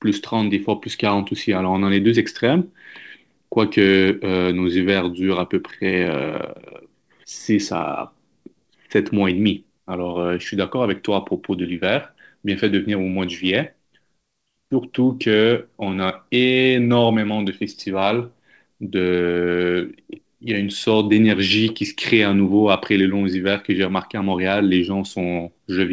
plus 30 des fois plus 40 aussi. Alors on a les deux extrêmes, quoique euh, nos hivers durent à peu près euh, six à sept mois et demi. Alors, euh, je suis d'accord avec toi à propos de l'hiver. Bien fait de venir au mois de juillet. Surtout que on a énormément de festivals. De... Il y a une sorte d'énergie qui se crée à nouveau après les longs hivers que j'ai remarqué à Montréal. Les gens sont